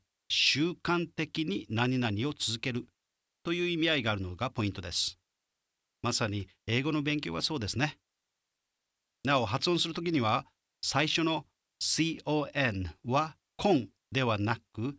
習慣的に何々を続けるという意味合いがあるのがポイントです。まさに英語の勉強はそうですね。なお発音するときには最初の con は con ではなく